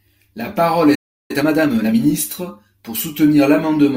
La parole est à Madame la ministre, pour soutenir l’amendement